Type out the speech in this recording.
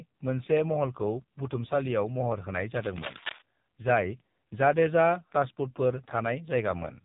मोनसे महलखौ बुथुमसालियाव महर होनाय जादोंमोन, जाय जाडेजा राजपूतफोर थानाय जायगामोन।"